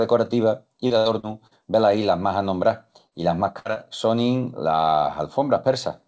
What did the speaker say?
decorativa i d'adornu i velaí las más anombrás, i las más caras sonin las alfombras persas.